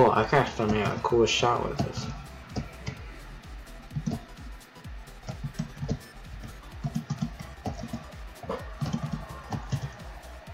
I can actually make a cool shot with this.